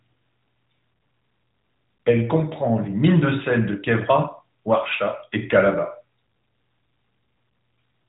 Elle comprend les mines de sel de Khewra, Warcha et Kalabagh.